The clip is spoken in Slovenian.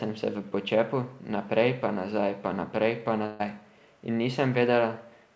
sem se v počepu naprej pa nazaj pa naprej pa nazaj, in nisem vedela,